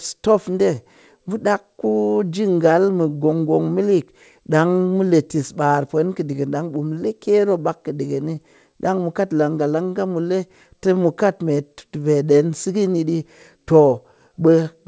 stov ɗe mu ɗak ku jingal mɨ gongong milik ɗang mu le tis ɓaar pwen kɨɗikɨn ni ɗang mu le kero ɓak ki ɗikɨn ni ɗang mu kat langa langa mu le tɨmu kat me pe ɗen sikɨni ɗi too ɓe